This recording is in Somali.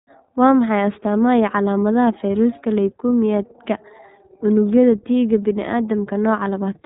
Waa maxay astamaha iyo calaamadaha fayraska leukemia-ga unugyada T-ga bini'aadamka, nooca labaad?